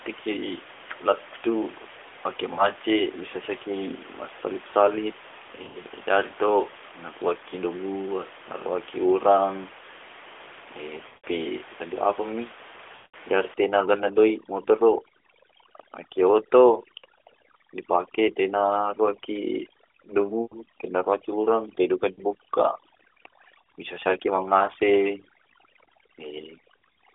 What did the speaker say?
magattiki lattu pake mace, bisasa tui masalip salip yare to na ku akkido iyyakiorang, tapi tadi apami iyarettana ganna doi motoro. Yaki oto dipake tena naruaki debu, tena kenalki urang, tedi duka bokka. Mesasaiki mangase,